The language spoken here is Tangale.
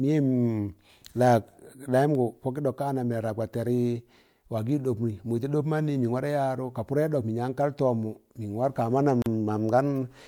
mịyẹm layamgọ pọkẹ ɗọk rap ga tẹri wagị ɗọpị mụjẹ ɗọp mannị mịn warẹ yaadụ ka pụdẹị ɗọk mịn yan kal tọọm mụ mịn war ka manam man gaa